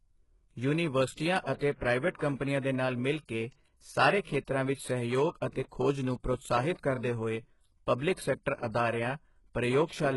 ਯੂਨੀਵਰਸਿਟੀਆਂ ਅਤੇ ਪ੍ਰਾਈਵੇਟ ਕੰਪਨੀਆਂ ਦੇ ਨਾਲ ਮਿਲ ਕੇ ਸਾਰੇ ਖੇਤਰਾਂ ਵਿੱਚ ਸਹਿਯੋਗ ਅਤੇ ਖੋਜ ਨੂੰ ਪ੍ਰੋਤਸਾਹਿਤ ਕਰਦੇ ਹੋਏ ਪਬਲਿਕ ਸੈਕਟਰ ਅਦਾਰਿਆਂ ਪ੍ਰਯੋਗਸ਼ਾਲਾਵਾਂ